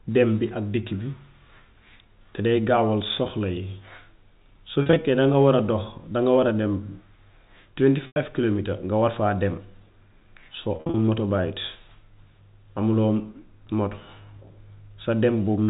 dem bi ak dikk bi, te day gaawal soxla yi. Su fekkee danga war a dox danga war a dem twenty fife kilometeer nga war faa dem, soo amuy mote bike, amuloo moto, sa dem boobu